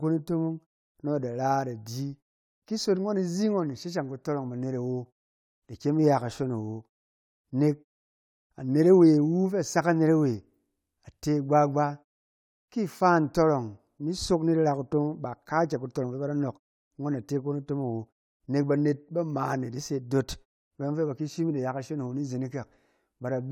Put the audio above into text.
ni itomong nɔng da ra da di. Ki sot ngɔn izi ngɔn i shashang kutɔrɔng banet awo, da kyem i ya kashon awo. Nɛk anet-awe iwu fɛ a sak anet-awe, a te gbagba. Ki ifa ntɔrɔng ni sok ni ra kutomong, ba kaakyɛ kutɔrɔng fɛ ba da nɔɔk, ngɔn da te iko ni itomong awo. Nɛk banet bamaan e di se doot, bayɔng fɛ ba ki shim yin ni iya kashon awo ni zen ikak, ba da